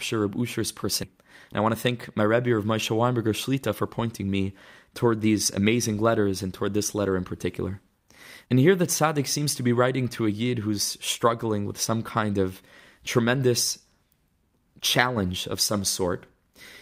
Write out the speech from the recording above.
Reb Usher's personality. And I want to thank my Rebbe of Moshe Weinberger Shlita for pointing me toward these amazing letters and toward this letter in particular. And here the tzaddik seems to be writing to a yid who's struggling with some kind of tremendous challenge of some sort.